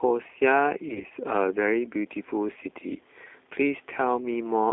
Nicosia is a very beautiful city please tell me more